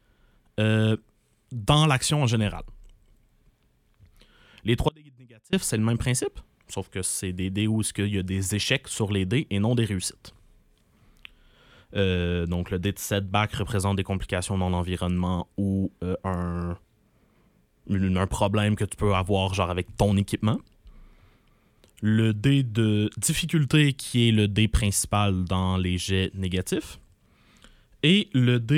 dans l'action en général. Les trois c'est le même principe, sauf que c'est des dés où il y a des échecs sur les dés et non des réussites. Euh, donc le dé de setback représente des complications dans l'environnement ou euh, un, un problème que tu peux avoir genre avec ton équipement. Le dé de difficulté qui est le dé principal dans les jets négatifs et le dé